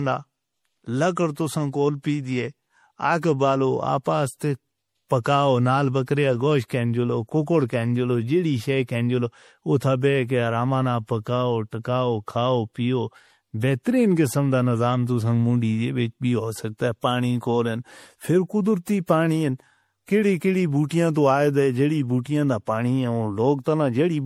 ٹھندہ لگ کر دو سن کو پیتیے۔ آگ بالا آپہ استے پکاو نال بکریہ گوشت کہنجلو، کوکڑ کہنجلو، جیڑی شے کہنجلو، اتھا بے کے آرامانہ پکاو ٹکاو کھاؤ پیو۔ بہترین قسم دا نظام تسنگھ مودیجے وچھ بھی ہو سکتا ہے۔ پانی کول این پھر قدرتی پانی این کڑی کڑی بوٹیاں تو آئے دے، جیڑی بوٹیاں دا پانی ہے۔ لوگ تانہ جیڑی